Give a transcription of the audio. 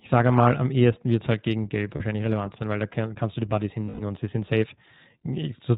ich sage mal, am ehesten wird es halt gegen Gelb wahrscheinlich relevant sein, weil da kann, kannst du die Buddies hinlegen und sie sind safe. So